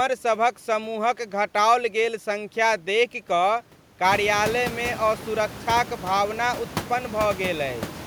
सभक समूहक घटाओल गेल संख्या देखि क कार्यालयमे असुरक्षाक भावना उत्पन्न भऽ गेल अछि।